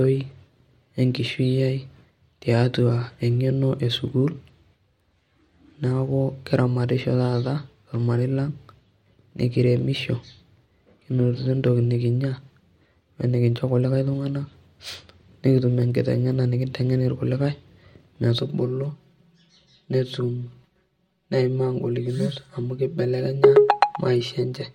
e nkishui ai tiatwa eng'eno e sukuul. Neeku kiramatisho taata tormarei lang, nekiremisho, kinotito entoki nekinya wenekincho kulikae tung'anak, nekitum enkiteng'ena nikinteng'en irkulikae metubulu netum, neimaa ngolikinot amu kibelekenya maisha enche